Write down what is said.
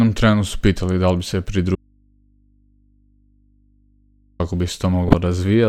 trenu su pitali da li bi se pridružio kako bi se to moglo razvijati,